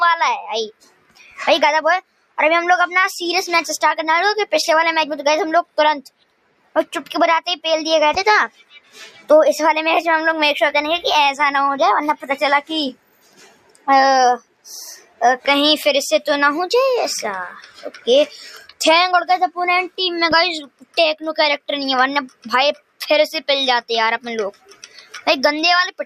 वाला है भाई भाई गादा बोल और अभी हम लोग अपना सीरियस मैच स्टार्ट करना वाले कि पिछले वाले मैच में तो गए हम लोग तुरंत और चुटकी बनाते ही पेल दिए गए थे था तो इस वाले मैच में हम लोग मेक श्योर करेंगे कि ऐसा ना हो जाए वरना पता चला कि आ, आ, कहीं फिर से तो ना हो जाए ऐसा ओके थैंक और गैस अपने टीम में गाइस टेक्नो कैरेक्टर नहीं है वरना भाई फिर से पिल जाते यार अपन लोग भाई गंदे वाले